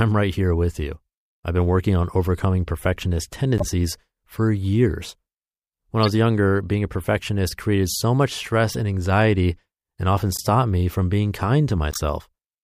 I'm right here with you. I've been working on overcoming perfectionist tendencies for years. When I was younger, being a perfectionist created so much stress and anxiety and often stopped me from being kind to myself.